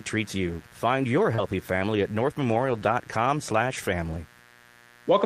treats you. Find your healthy family at northmemorial.com/family. Welcome